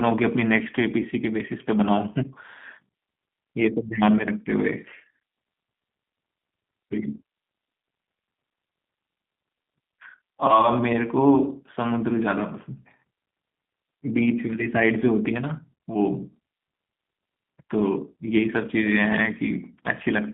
रहा हूँ कि अपनी नेक्स्ट ट्रिप इसी के बेसिस पे बनाऊं ये सब ध्यान में रखते हुए आ, मेरे को समुद्र ज्यादा पसंद है बीच वाली साइड जो होती है ना वो तो यही सब चीजें हैं कि अच्छी लगती